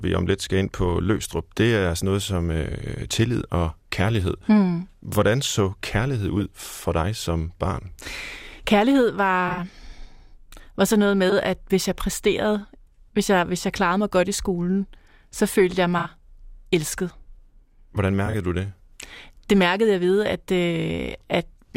vi om lidt skal ind på Løstrup, det er altså noget som øh, tillid og kærlighed. Mm. Hvordan så kærlighed ud for dig som barn? Kærlighed var, var sådan noget med, at hvis jeg præsterede, hvis jeg, hvis jeg klarede mig godt i skolen, så følte jeg mig elsket. Hvordan mærkede du det? det mærkede jeg ved, at, øh, at